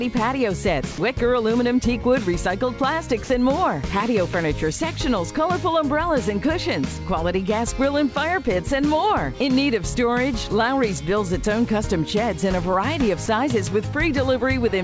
patio sets, wicker, aluminum, teak wood, recycled plastics, and more. Patio furniture, sectionals, colorful umbrellas and cushions, quality gas grill and fire pits, and more. In need of storage, Lowery's builds its own custom sheds in a variety of sizes with free delivery within